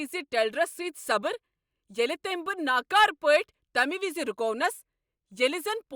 وِزِ ٹیلرس سۭتی صبر ییٚلہ تٔمۍ مےٚ ناكارٕ پٲٹھۍ تمہِ وِزِ رُكوونس ییلہِ زن